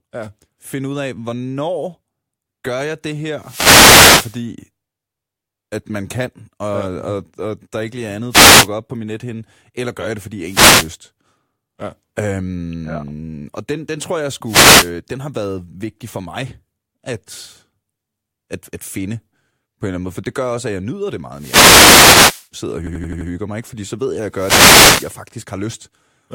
Ja. Finde ud af, hvornår gør jeg det her, bare fordi, at man kan, og, ja. og, og, og der er ikke lige andet, der dukker op på min nethinde, eller gør jeg det, fordi jeg egentlig har lyst. Ja. Øhm, ja. Og den, den tror jeg skulle, øh, den har været vigtig for mig, at, at, at finde på en eller anden måde. For det gør også, at jeg nyder det meget mere, når jeg så sidder og hygger mig. Ikke? Fordi så ved jeg, at jeg gør det, fordi jeg faktisk har lyst.